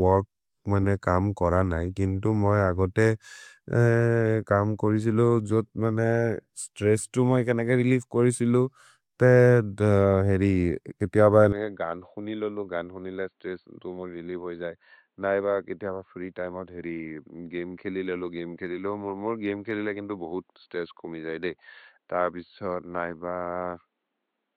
वोर्क् मैने कम् कर नै, किन्तु मै अगते कम् कोरि सिलो जोत् मैने स्त्रेस्स् तु मै केनेके रेलिएफ् कोरि सिलो, ते हेरि केति अब नेके गान् हुनि लोलो, गान् हुनि ल स्त्रेस्स् तु मोर् रेलिएफ् होइ जये। नैब केति अब फ्री तिमे ओउत् हेरि, गमे खेलि लोलो, गमे खेलि लोलो, मोर् गमे खेलि ल केन्तु बोहुत् स्त्रेस्स् कुमि जये दे। त बिशो नैब